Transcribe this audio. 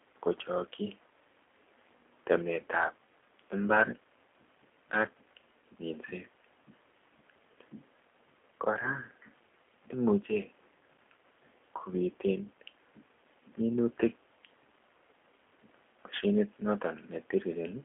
kochokyi temet ab mbar ak minset kora imuche kobiten mashinit noton ne tirireni